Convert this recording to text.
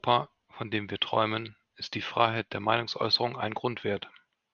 Europa, von dem wir träumen, ist die Freiheit der Meinungsäußerung ein Grundwert.